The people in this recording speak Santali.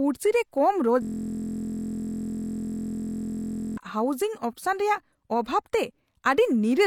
ᱯᱩᱲᱥᱤ ᱨᱮ ᱠᱚᱢ ᱨᱚᱡᱜᱟᱨᱟᱱ ᱨᱮᱭᱟᱜ ᱦᱟᱣᱩᱡᱤᱝ ᱚᱯᱥᱚᱱ ᱮᱨᱭᱟᱜ ᱚᱵᱷᱟᱵ ᱛᱮ ᱟᱹᱰᱤᱧ ᱱᱤᱨᱟᱥ